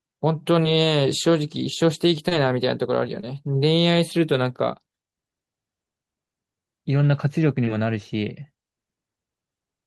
本当に正直一生していきたいなみたいなところあるよね。恋愛するとなんかいろんな活力にもなるし、